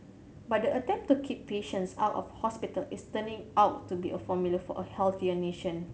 but the attempt to keep patients out of hospital is turning out to be a formula for a healthier nation